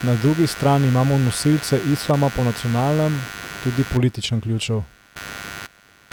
Na drugi strani imamo nosilce islama po nacionalnem, tudi političnem ključu.